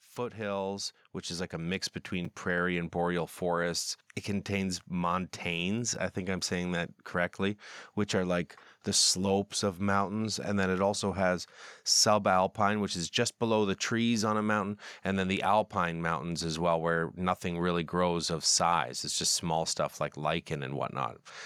foothills, which is like a mix between prairie and boreal forests. It contains montanes. I think I'm saying that correctly, which are like the slopes of mountains. And then it also has subalpine, which is just below the trees on a mountain. And then the alpine mountains as well, where nothing really grows of size. It's just small stuff like lichen and whatnot.